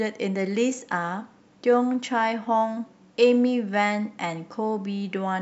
in the list are Tung Chye Hong Amy Van and Koh Bee Tuan